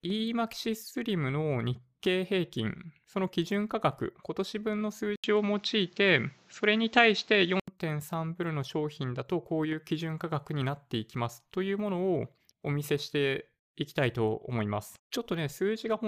EMAXI Slim の日経平均、その基準価格、今年分の数字を用いて、それに対して4.3ブルの商品だとこういう基準価格になっていきますというものをお見せしていきたいと思います。ちょっとね、数字が本